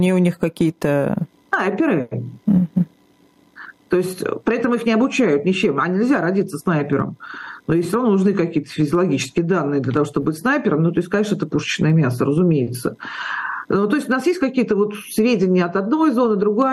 они у них какие-то... Снайперы. Угу. То есть при этом их не обучают ничем. А нельзя родиться снайпером. Но и равно нужны какие-то физиологические данные для того, чтобы быть снайпером. Ну, то есть, конечно, это пушечное мясо, разумеется. Ну, то есть у нас есть какие-то вот сведения от одной зоны, другая